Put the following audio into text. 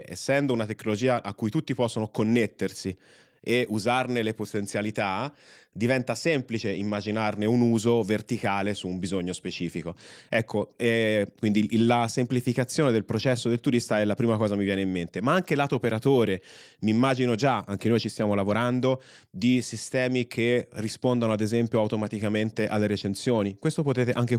essendo una tecnologia a cui tutti possono connettersi e usarne le potenzialità, diventa semplice immaginarne un uso verticale su un bisogno specifico. Ecco, eh, quindi la semplificazione del processo del turista è la prima cosa che mi viene in mente, ma anche lato operatore, mi immagino già, anche noi ci stiamo lavorando, di sistemi che rispondano ad esempio automaticamente alle recensioni. Questo potete anche